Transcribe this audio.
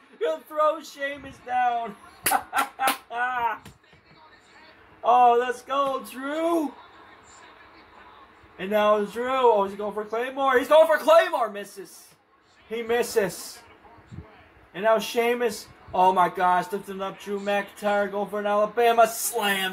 He'll throw Sheamus down. oh, let's go, Drew. And now it's Drew. Oh, he's going for Claymore. He's going for Claymore. Misses. He misses. And now Sheamus. Oh my gosh, lifting up Drew McIntyre, going for an Alabama slam,